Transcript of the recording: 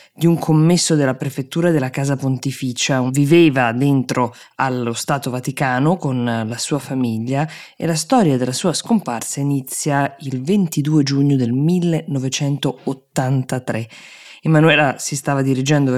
di un commesso della prefettura della Casa Pontificia, viveva dentro allo Stato Vaticano con la sua famiglia e la storia della sua scomparsa inizia il 22 giugno del 1983. Emanuela si stava dirigendo